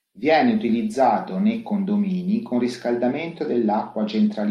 Viene utilizzato nei condomini con riscaldamento dell'acqua